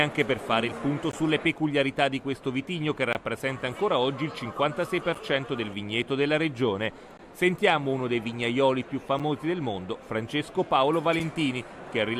anche per fare il punto sulle peculiarità di questo vitigno che rappresenta ancora oggi il 56% del vigneto della regione. Sentiamo uno dei vignaioli più famosi del mondo, Francesco Paolo Valentini, che